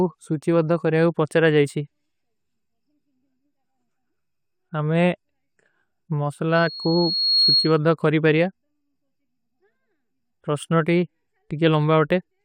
ମସଲା ରୋ ଵିଭାର କରତା ହୂଁ।